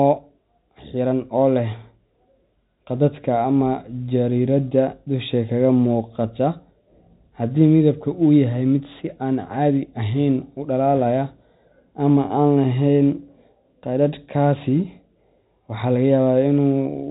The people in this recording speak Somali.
xiran oo leh khadadka ama jariirada dusha kaga muuqata. Haddii midabka uu yahay mid si aan caadi ahayn u dhalaalaya ama aan lahayn khadad kaasi, waxaa laga yaabaa in uu